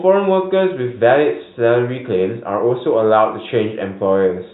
foreign workers with valid salary claims are also allowed to change employers